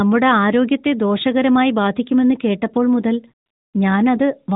നമ്മുടെ ആരോഗ്യത്തെ ദോഷകരമായി ബാധിക്കുമെന്ന് കേട്ടപ്പോൾ മുതൽ ഞാൻ അത്